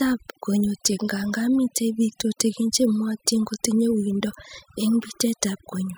kunyutik nga nga mitei biik tutikin chemwootin kotinye uindo eng' bitetab